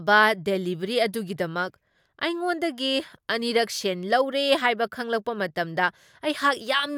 ꯃꯥꯟꯅꯕ ꯗꯦꯂꯤꯕꯔꯤ ꯑꯗꯨꯒꯤꯗꯃꯛ ꯑꯩꯉꯣꯟꯗꯒꯤ ꯑꯅꯤꯔꯛ ꯁꯦꯟ ꯂꯧꯔꯦ ꯍꯥꯏꯕ ꯈꯪꯂꯛꯄ ꯃꯇꯝꯗ ꯑꯩꯍꯥꯛ ꯌꯥꯝꯅ